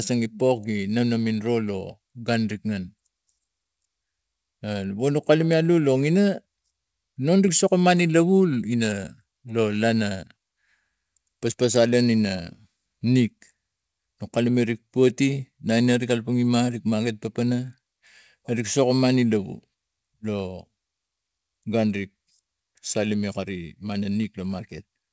lasenge pok gi nanamin ro lo gun rik ngan a wolok kalu alu la ing a nong rik soko mane iau ina lo lana paspasalan ina nik nok kalume rik poti na neri kalapang ima ina nerik make t papana nerik soko mani iau lo gunrik salim ia kari mana nik la maket